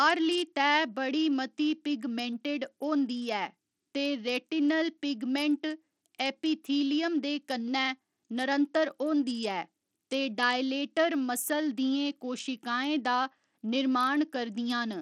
बाह्‌रली तैह् बड़ी मती पिगमेंटेड होंदी ऐ ते रेटिनल पिगमेंट एपिथीलियम दे कन्नै नरंतर होंदी ऐ ते डायलेटर मसल दियें कोशिकाएं दा निर्माण करदियां न।